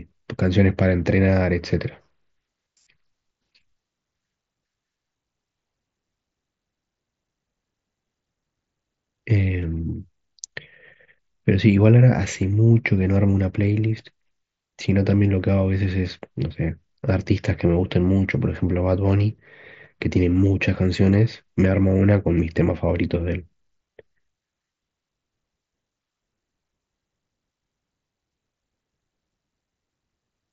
canciones para entrenar, etcétera. Em, pero sí, igual ahora hace mucho que no armo una playlist, sino también lo que hago a veces es, no sé, artistas que me gusten mucho, por ejemplo Bad Bunny, que tiene muchas canciones, me armo una con mis temas favoritos de él.